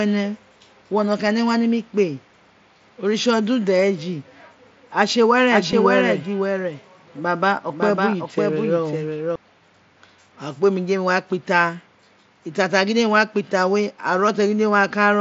ene uwo nokin eaal wa nemi kpe oritse oludeji atse were gin were baba okpe bin uyiritere ren o a kpe mi gin demi wa kpita tem gin deni wa ka